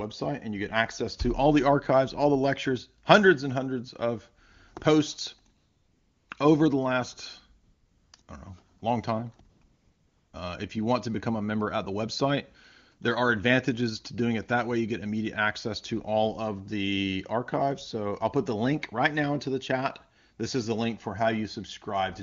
website and you get access to all the archives, all the lectures, hundreds and hundreds of posts over the last, I don't know, long time. Uh, if you want to become a member at the website, there are advantages to doing it that way. You get immediate access to all of the archives. So I'll put the link right now into the chat. This is the link for how you subscribe to